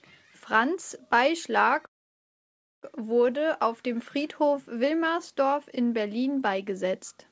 Franz Beyschlag wurde auf dem Friedhof Wilmersdorf in Berlin beigesetzt.